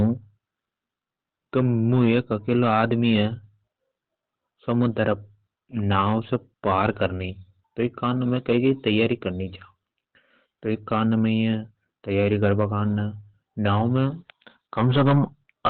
मै एक अकेला आदमी अ समुदर अ नाव से पार करनी। तो मै य नाव मे